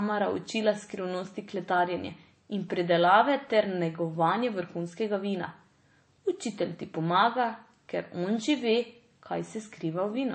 Tamara učila skrivnosti kletarjenja in pridelave ter negovanja vrhunskega vina: 'Učitelj ti pomaga, ker on že ve, kaj se skriva v vinu.